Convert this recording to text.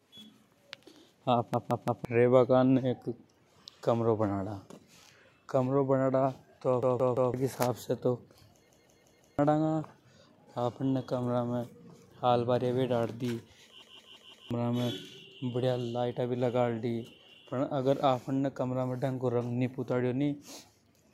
आफ़न रेबा कारने कमरों बनाड़ा अपने रेबा के हिसाब से तो बढ़िया ही बनाड़ा गा। अल्बरिया भी हेड़ाद दी आफ़न ने कमरा में बढ़िया लाइटा भी लगाड़ ली। पण अगर कमरा में ढको रंग नि पुतवायो नि